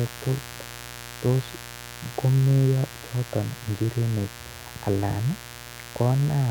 tos komeyo choton njirenik alan konam